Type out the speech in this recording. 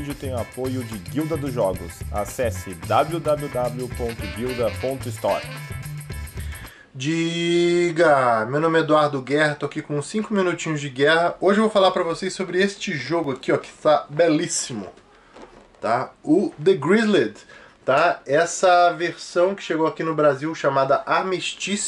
tem o apoio de Guilda dos Jogos. Acesse www.guilda.store. Diga! Meu nome é Eduardo Guerra, tô aqui com 5 minutinhos de guerra. Hoje eu vou falar para vocês sobre este jogo aqui, ó, que está belíssimo. Tá? O The Grizzled, tá? Essa versão que chegou aqui no Brasil chamada Armistício,